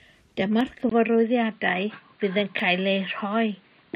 Dyma'r cyfarwyddiadau fydd yn cael eu rhoi